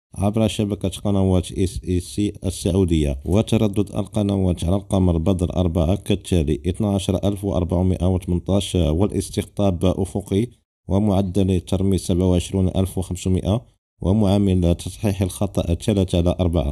عبر شبكة قنوات اس اس سي السعودية وتردد القنوات على القمر بدر أربعة كالتالي 12418 والاستقطاب أفقي ومعدل ألف 27500 ومعامل تصحيح الخطأ 3 على 4